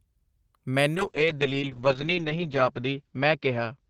ਮੈਨੂੰ ਇਹ ਦਲੀਲ ਵਜ਼ਨੀ ਨਹੀਂ ਜਾਪਦੀ, ਮੈਂ ਕਿਹਾ.